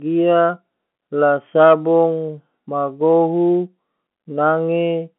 gia la sabong ma gohu nange